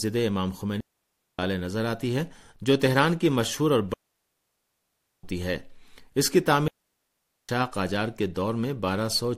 مسجد امام خمینی علیہ نظر آتی ہے جو تہران کی مشہور اور ہوتی ہے اس کی تعمیر شاہ قاجار کے دور میں بارہ سو